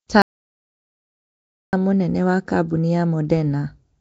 Tal mũnene wa kambũni ya Moderna.